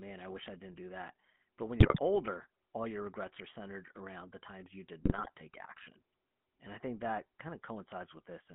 man, I wish I didn't do that. But when you're older, all your regrets are centered around the times you did not take action. And I think that kind of coincides with this.